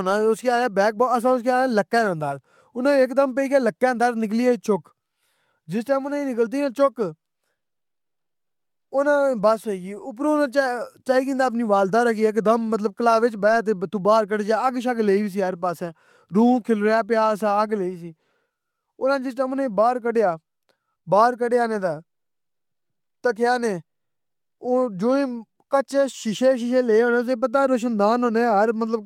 ہونا۔ اس کی آخیا بیک بون، اسساں اس کی آخیا لککا نا درد، اننا ہیک دم پئی گیا لک کا نا درد نکلی اے چک۔ جس ٹائم اننا نی نکلدی اے چک اننا نی بس بس ہوئی ائی۔ اپرو تے چاہ اے، چاہی کیتا اپنی والدہ کی ہیک دم اپنے کلاوے وچ بائا تے ہیک دم اتھاں باہر کڈھ جیا، آگ شگ لئی نی سی ہر پاسے، روح کھرا پیا سا آگ لئی سی۔ اننا جس ٹائم باھر کڈیا، جس ٹائم باہر کڈیا نا تے، تے کیا نے او جو ای کچ اے شیشہ اے، شیشہ لئے ہونے سے، تساں پتہ اے ہر روشندان ہونے ہر مطلب